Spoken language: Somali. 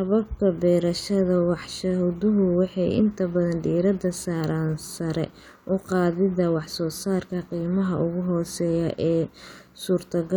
Hababka beerashada warshaduhu waxay inta badan diiradda saaraan sare u qaadida wax soo saarka qiimaha ugu hooseeya ee suurtogalka